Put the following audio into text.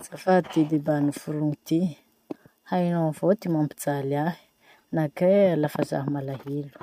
azafady ty debat noforogny ty: hainao avao ty mampijaly ahy na kay iha lafa zaho malahelo.